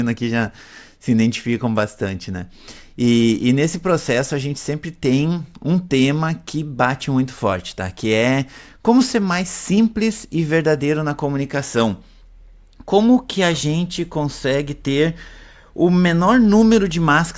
aqui já se identificam bastante, né? E, e, nesse processo a gente sempre tem um tema que bate muito forte, tá? Que é como ser mais simples e verdadeiro na comunicação. Como que a gente consegue ter o menor número de máscaras